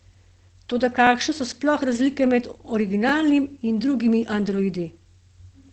Toda kakšne so sploh razlike med originalnim in drugimi androidi?